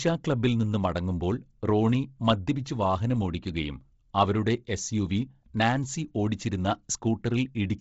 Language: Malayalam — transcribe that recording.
"നിശാക്ലബ്ബിൽ നിന്ന് മടങ്ങുമ്പോൾ, റോണി മദ്യപിച്ച് വാഹനമോടിക്കുകയും അവരുടെ എസ്‌യുവി നാൻസി ഓടിച്ചിരുന്ന സ്‌കൂട്ടറിൽ